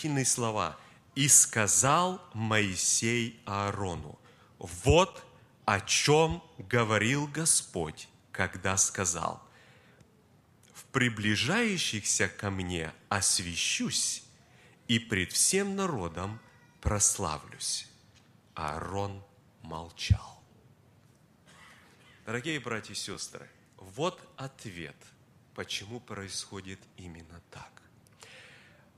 слова. «И сказал Моисей Аарону, вот о чем говорил Господь, когда сказал, «В приближающихся ко мне освящусь, и пред всем народом прославлюсь». Аарон молчал. Дорогие братья и сестры, вот ответ – почему происходит именно так.